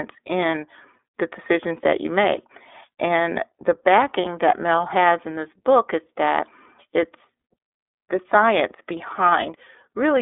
in the decisions that you make. And the backing that Mel has in this book is that it's the science behind really